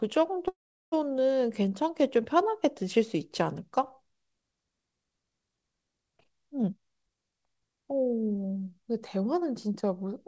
정도는 괜찮게 좀 편하게 드실 수 있지 않을까? 응. 오, 근데 대화는 진짜 무슨,